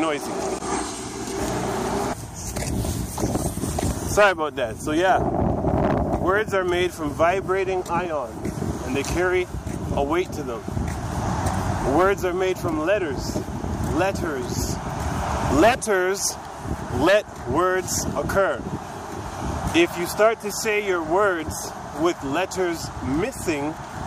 noisy. Sorry about that. So, yeah. Words are made from vibrating ions, and they carry a weight to them. Words are made from letters, letters, letters let words occur. If you start to say your words with letters missing,